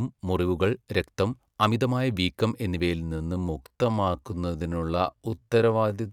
മുറിവുകൾ, രക്തം, അമിതമായ വീക്കം എന്നിവയിൽ നിന്ന് മുക്തമാക്കുന്നതിനുള്ള ഉത്തരവാദിത്തമുള്ള